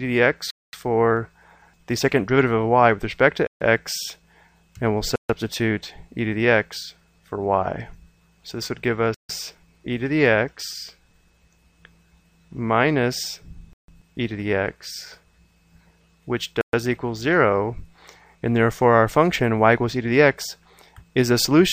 to the x for the second derivative of y with respect to x, and we'll substitute e to the x for y. So this would give us e to the x minus e to the x, which does equal 0 and therefore our function y equals e to the x is a solution